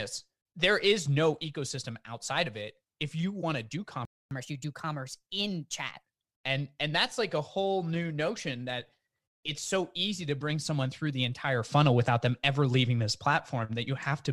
goodness, there is no ecosystem outside of it. If you want to do commerce, you do commerce in chat. And and that's like a whole new notion that it's so easy to bring someone through the entire funnel without them ever leaving this platform that you have to